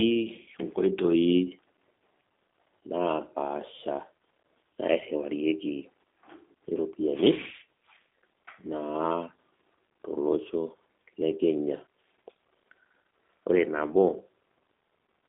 nkoitoi napaasha nairemiwarieki iropiyiani na tolosho le kenya ore nabo